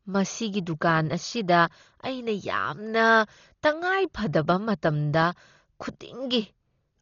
ꯃꯁꯤꯒꯤ ꯗꯨꯀꯥꯟ ꯑꯁꯤꯗ ꯑꯩꯅ ꯌꯥꯝꯅ ꯇꯉꯥꯏꯐꯗꯕ ꯃꯇꯝꯗ ꯈꯨꯗꯤꯡꯒꯤ